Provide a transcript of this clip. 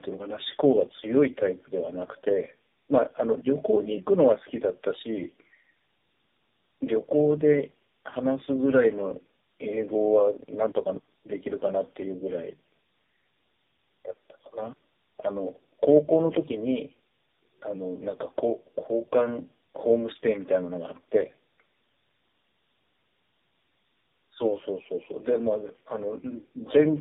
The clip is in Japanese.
ていうのかな、思考が強いタイプではなくて、まあ、あの、旅行に行くのは好きだったし、旅行で話すぐらいの英語はなんとかできるかなっていうぐらいだったかな。あの、高校の時に、あの、なんかこう、交換ホームステイみたいなのがあって、そうそうそうそう。で、まあ、あの、全